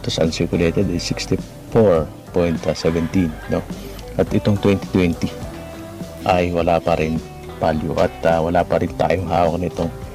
sa uncirculated is 64.17 no at itong 2020 ay wala pa rin value at uh, wala pa rin tayong hawak nitong